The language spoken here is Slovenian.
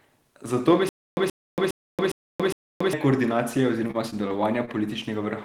Zato bi koordinacije oziroma sodelovanja političnega vrha.